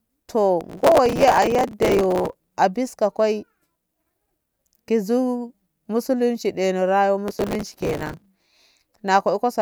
to go waiye a yadda yo a bisa koi kizo musulunci ɗe na rayo musulunci ke nan na iko